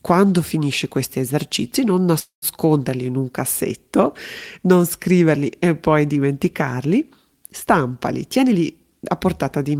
Quando finisci questi esercizi non nasconderli in un cassetto, non scriverli e poi dimenticarli, stampali, tienili a portata di